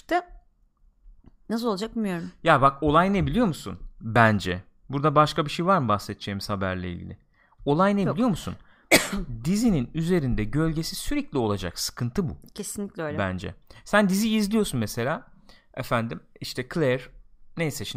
Nasıl olacak bilmiyorum. Ya bak olay ne biliyor musun? Bence. Burada başka bir şey var mı bahsedeceğimiz haberle ilgili? Olay ne Yok. biliyor musun? dizinin üzerinde gölgesi sürekli olacak. Sıkıntı bu. Kesinlikle öyle. Bence. Sen dizi izliyorsun mesela. Efendim işte Claire neyse şimdi